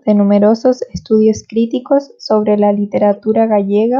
de numerosos estudios críticos sobre la literatura gallega,